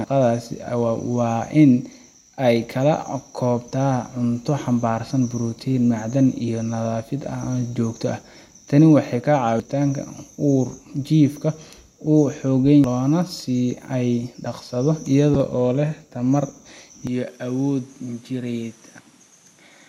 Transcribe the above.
nafagadasi wa in ay kalakobta cunta hanbarsan protein macdaan iyo nadafid jogta ah, taani waxay kacawisa ur jifka unasiyan daqsado iyado o leh tamar iyo awod jired